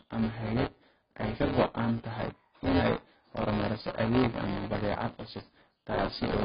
ama hay’ad ay ka go’an tahay inay horumariso adeeg ama badeecad cusub, taas oo